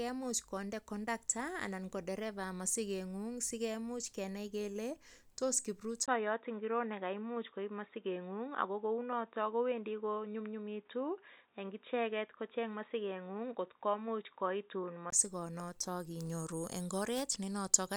kaimuch konde kondaktaa anan ko dereva mosigeng'ung sigemuch kenai kele tos kiprutoyot ngiro ne kaimuch koib mosigeng'ung ago kounoto kowendi konymnyumitu en icheget kocheng mosikeng'ung kot komuch koitun mosigonoto inyoru en oret ne noton